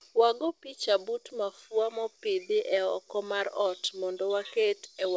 Wago picha but mafua mopidhi e oko mar ot mondo waket e